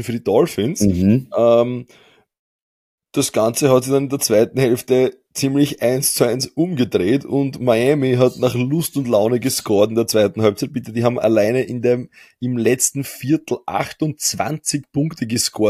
für die Dolphins. Mhm. Ähm, das Ganze hat sich dann in der zweiten Hälfte ziemlich 1 zu 1 umgedreht und Miami hat nach Lust und Laune gescored in der zweiten Halbzeit. Bitte, die haben alleine in dem, im letzten Viertel 28 Punkte gescored.